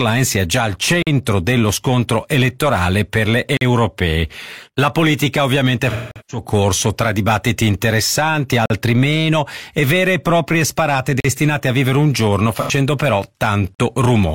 Leyen sia già al centro dello scontro elettorale per le europee. La politica ovviamente corso tra dibattiti interessanti, altri meno, e vere e proprie sparate destinate a vivere un giorno facendo però tanto rumore.